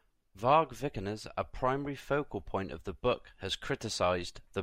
Varg Vikernes, a primary focal point of the book, has criticized the